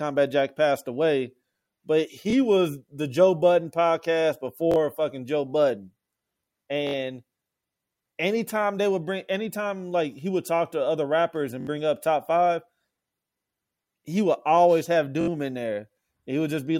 Combat Jack passed away. But he was the Joe Budden podcast before fucking Joe Budden. And anytime they would bring anytime like he would talk to other rappers and bring up top five, he would always have Doom in there. He would just be